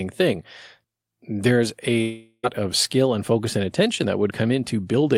thing there's a of skill and focus and attention that would come into building